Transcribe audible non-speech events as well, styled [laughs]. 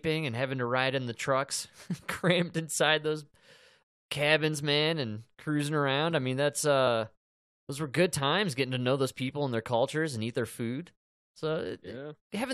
and having to ride in the trucks [laughs] cramped inside those cabins, man, and cruising around. I mean, that's uh those were good times getting to know those people and their cultures and eat their food. So uh, uh, yeah. having